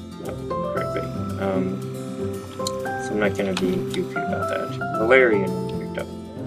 frankly. Um, so I'm not gonna be goofy about that. Valerian